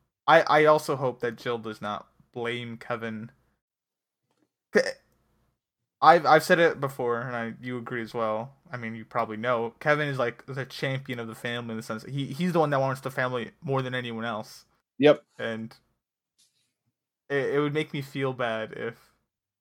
I I also hope that Jill does not blame Kevin. I've I've said it before, and I you agree as well. I mean, you probably know Kevin is like the champion of the family in the sense he he's the one that wants the family more than anyone else. Yep. And it, it would make me feel bad if